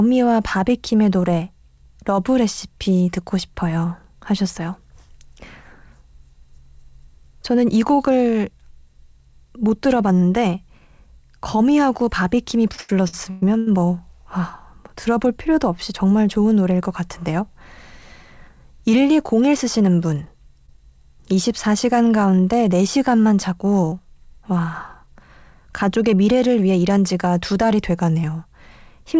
거미와 바비킴의 노래 러브 레시피 듣고 싶어요 하셨어요. 저는 이 곡을 못 들어봤는데 거미하고 바비킴이 불렀으면 뭐, 아, 뭐 들어볼 필요도 없이 정말 좋은 노래일 것 같은데요. 1201 쓰시는 분 24시간 가운데 4시간만 자고 와 가족의 미래를 위해 일한 지가 두 달이 돼가네요.